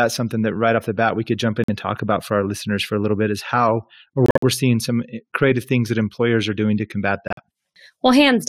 that's something that right off the bat we could jump in and talk about for our listeners for a little bit is how or we're seeing some eh, creative things that employers are doing to combat that. Well, hands